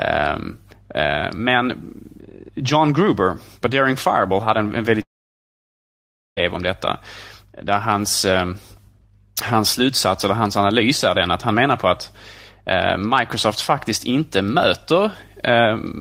Ehm, eh, men John Gruber på Daring Fireball hade en, en, väldigt skrev om detta. Där hans, eh, hans slutsats eller hans analys är den att han menar på att eh, Microsoft faktiskt inte möter eh,